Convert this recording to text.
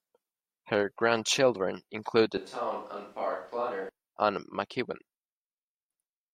Her grandchildren include the town and park planner Ann MacEwen.